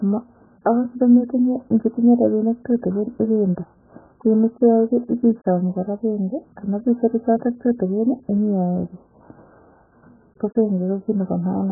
Benki